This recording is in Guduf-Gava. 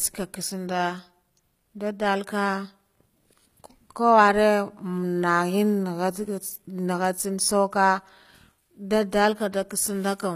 tsakaka tsanda nda dalka kwaware hahen nakha tsan tsuka da dalka da ka tsanda kam